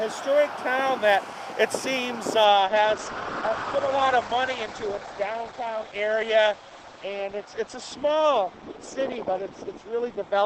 historic town that it seems uh, has, has put a lot of money into its downtown area, and it's it's a small city, but it's it's really developed